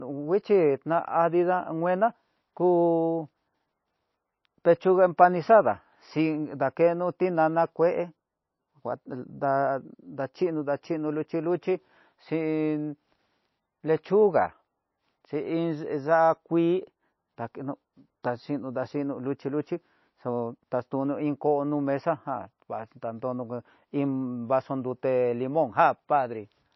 nguixhi na adida nguena kó pechuga empanizada, xin dakeno tinana kué, nguata da dakeno dakeno luxhi luxhi xhin lechuga xhi iin ya'á kui dakeno daxino daxino luxhi luxhi xó taxtono iin koo nu mesa já nguas tantoni iin vaso nruté limón ¡já! Padre